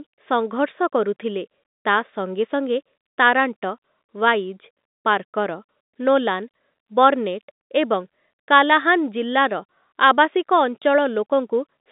ସଙ୍ଘର୍ଷ କରୁଥିଲେ, ତା' ସଙ୍ଗେ ସଙ୍ଗେ Tarrant, Wise, Parker, Nolan, Burnet, ଏବଂ କାଲାହାନ୍ ଜିଲ୍ଲାର ଆବାସିକ ଅଞ୍ଚଳ ଲୋକଙ୍କୁ